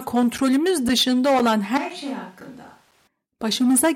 kontrolümüz dışında olan her şey hakkında başımıza